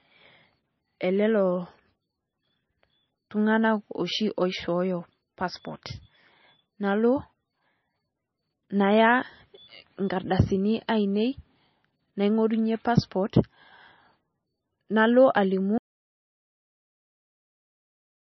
elelo tunganak oshi oishoyo passport nalo naya inkardasini ainei naingorunye passport nalo alimu